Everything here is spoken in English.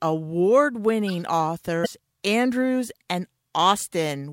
award winning authors Andrews and Austin.